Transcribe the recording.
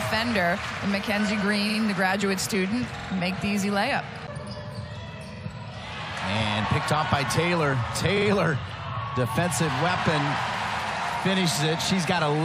defender in Mackenzie Green, the graduate student, make the easy layup. And picked off by Taylor. Taylor, defensive weapon, finishes it. She's got